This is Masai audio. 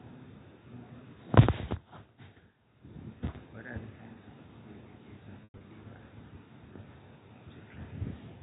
le moyian emonyua too nkera